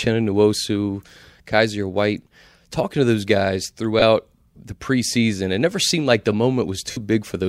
Uchenna Nwosu, Kyzir White, talking to those guys throughout the preseason. It never seemed like the moment was too big for those